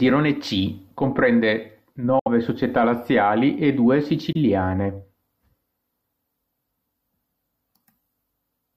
girone C comprende nove società laziali e due siciliane.